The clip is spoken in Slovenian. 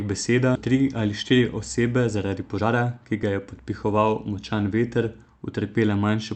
besedah tri ali štiri osebe zaradi požara, ki ga je podpihoval močan veter, utrpele manjše